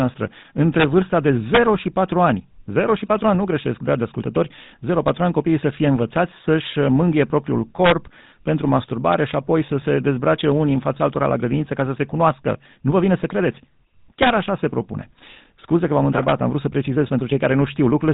noastră, între vârsta de 0 și 4 ani. 0 și 4 ani, nu greșesc, dragi ascultători, 0-4 ani copiii să fie învățați să-și mânghie propriul corp pentru masturbare și apoi să se dezbrace unii în fața altora la grădiniță ca să se cunoască. Nu vă vine să credeți, Chiar așa se propune. Scuze că v-am da. întrebat, am vrut să precizez pentru cei care nu știu, lucrurile